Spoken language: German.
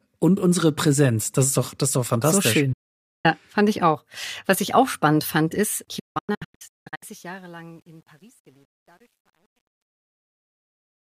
und unsere Präsenz. Das ist doch, das ist doch fantastisch. So schön. ja, fand ich auch. Was ich auch spannend fand, ist, Kiluana hat 30 Jahre lang in Paris gelebt. Dadurch vereint sie irgendwie Welten in sich, ne? Hawaii